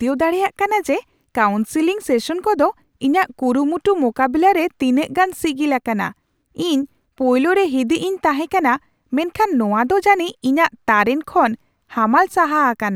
ᱫᱟᱲᱮᱭᱟᱜ ᱠᱟᱱᱟ ᱡᱮ ᱠᱟᱣᱩᱱᱥᱮᱞᱤᱝ ᱥᱮᱥᱚᱱ ᱠᱚᱫᱚ ᱤᱧᱟᱹᱜ ᱠᱩᱨᱩᱢᱩᱴᱩ ᱢᱩᱠᱟᱹᱵᱤᱞᱟᱹ ᱨᱮ ᱛᱤᱱᱟᱹᱜ ᱜᱟᱱ ᱥᱤᱜᱤᱞ ᱟᱠᱟᱱᱟ ᱾ ᱤᱧ ᱯᱳᱭᱞᱳᱨᱮ ᱦᱤᱸᱫᱤᱡ ᱤᱧ ᱛᱟᱷᱮᱸ ᱠᱟᱱᱟ, ᱢᱮᱱᱠᱷᱟᱱ ᱱᱚᱶᱟ ᱫᱚ ᱡᱟᱹᱱᱤᱡ ᱤᱧᱟᱹᱜ ᱛᱟᱨᱮᱱ ᱠᱷᱚᱱ ᱦᱟᱢᱟᱞ ᱥᱟᱦᱟ ᱟᱠᱟᱱᱟ